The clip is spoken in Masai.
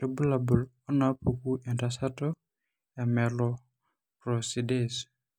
irbulabul onaapuku entasato eMyeloperoxidase?